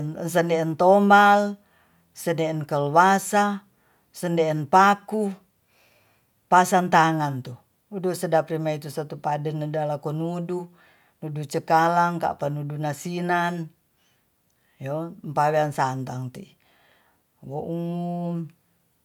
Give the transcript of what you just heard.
sendeen tomal sendeen keluasa sendeen paku pasan tangan tu udu sedap rimai tu satu paden nedalakonudu nudu cekalang ka'pa nudu nasinan yo paweaan santan ti wou